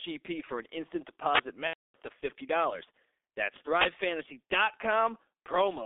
SGP for an instant deposit match up to $50. That's thrivefantasy.com, promo